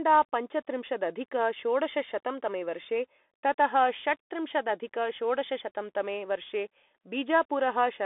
पञ्चत्रिंशदधिक षोडशशतं तमे वर्षे ततः षट्त्रिंशदधिक षोडशशतं तमे वर्षे बीजापुरः